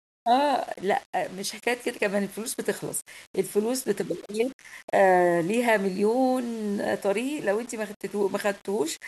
اه لا آه، مش حكايه كده كمان الفلوس بتخلص الفلوس بتبقى ايه آه ليها مليون طريق لو انت ما خدتوه ما خدتوش